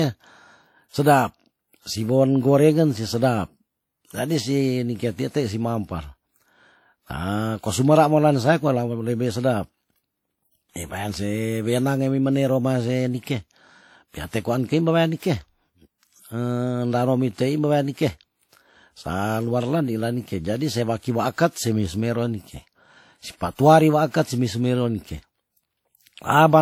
sedap siwon gorengen si sedap jadi si nike tii te si mampar ah ko sumera mola ne saya koala wele lebe sedap e wean se wenang emi menoro maa se nike pela tean kwaim be wean nik laromi tei me wean nike sa luar la ndei la nike jadi se waki waakat semi smero nike si patuari waakat si mi semeroo nike abasa